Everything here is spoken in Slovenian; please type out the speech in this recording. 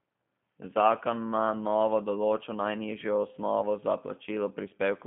Zakon na novo določa najnižjo osnovo za plačilo prispevkov